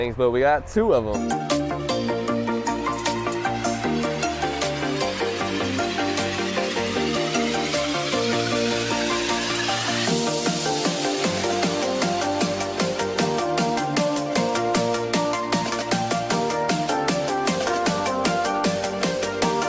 things, but we got two of them.